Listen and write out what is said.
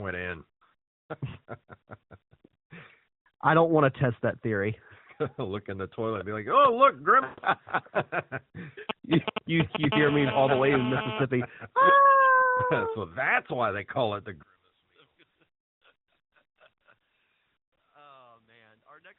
went in. I don't want to test that theory. look in the toilet and be like, "Oh, look, grimace." you, you you hear me all the way in Mississippi. so that's why they call it the grimace meal oh man. Our next